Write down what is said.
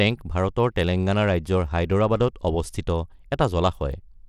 টেঙ্ক ভাৰতৰ তেলেঙ্গানা ৰাজ্যৰ হায়দৰাবাদত অৱস্থিত এটা জলাশয়।